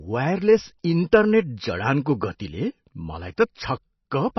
wireless internet जडानको गतिले मलाई त छक्क